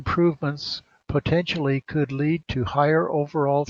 improvements potentially could lead to higher overall